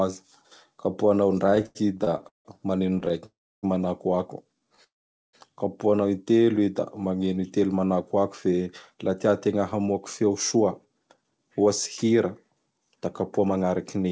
azy. Kapoanao indraiky i da maneno indraiky manakoako. Kapoanao intelo i da magneno intelo manakoako fe laha tiategna hamoaky feo soa, ohatsy, hira; da kapoa magnaraky gny